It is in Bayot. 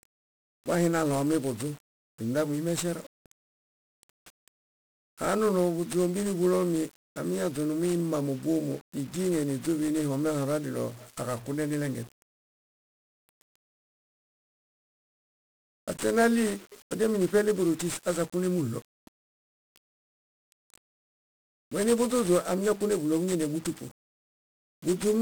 boahinaɭomi buźũ húmunda muimeŝero, hanunu buźũ ómbinilomi amiñaźũ numuimma móbomo, nídieŋen iźuḃinihomehõr ediɭoaġakunenilengen. Aśe naɭii odiaminiṗaniɭe bórotis aźakune múɭuo. Moinibuźũźũ amiñakune múɭuo buñadia núḃutupo. Buźũ